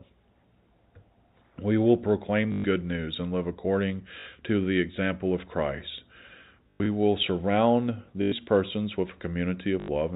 we will proclaim good news and live according to the example of Christ. We will surround these persons with a community of love